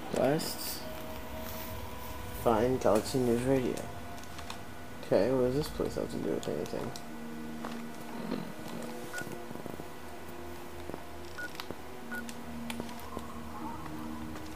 Quests. Find Galaxy News Radio. Okay, what does this place have to do with anything?